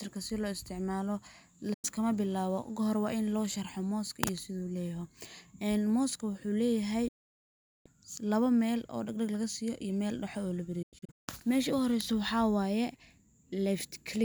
ka sida loo isticmaalo liskama bilaawo ,kahoe waa in loo sharxo mouse ka sidu leeyaho. Mouse ka waxuu leyahay lawa meel oo dhagdhag laga siiyo iyo meel dhaxda oo la wareejiyo .Mesha u horreyso waxa waye left click